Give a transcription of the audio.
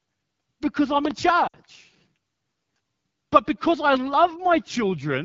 Because I'm in charge. But because I love my children,